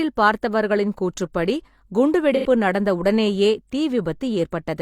பார்த்தவர்களின் கூற்றுப்படி, குண்டுவெடிப்பு நடந்த உடனேயே தீ விபத்து ஏற்பட்டது.